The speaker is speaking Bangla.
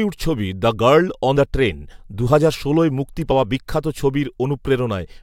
ছবি ‘the girl on the train’, দুহাজার ষোলোয় মুক্তি পাওয়া বিখ্যাত ছবির অনুপ্রেরণায়